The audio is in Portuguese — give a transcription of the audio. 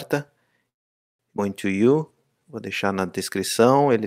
Horta Bitcoin to You. Vou deixar na descrição. Ele